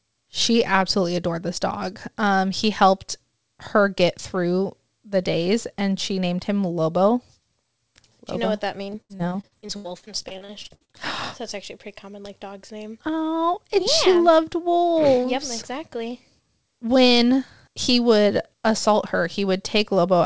She absolutely adored this dog. Um he helped her get through the days and she named him Lobo. Do you know what that means? No. It means wolf in Spanish. so that's actually a pretty common like dog's name. Oh, and yeah. she loved wolves. yep, exactly when he would assault her, he would take Lobo